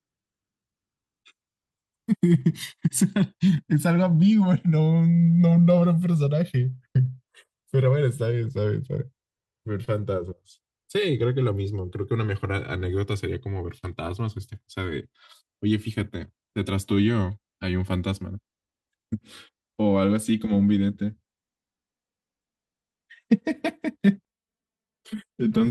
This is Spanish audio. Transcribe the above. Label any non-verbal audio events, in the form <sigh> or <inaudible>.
<laughs> Es, es algo ambiguo, no un, no un nombre, un personaje. Pero bueno, está bien, está bien, está bien. Ver fantasmas. Sí, creo que lo mismo. Creo que una mejor a- anécdota sería como ver fantasmas o esta cosa de, oye, fíjate, detrás tuyo hay un fantasma, ¿no? O algo así como un vidente. <laughs> Entonces,